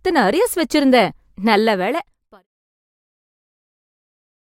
எத்தன அரியர்ஸ் வெச்சிருந்தேன்... நல்லவேளை பரிட்சை இல்லாததால நான் பாஸாகிட்டேன்மா...